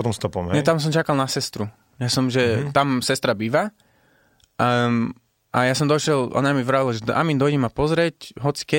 potom stopom, hej? Ja tam som čakal na sestru. Ja som, že mm-hmm. tam sestra býva, um, a ja som došiel, ona mi vravila, že Amin, dojdi ma pozrieť, hoci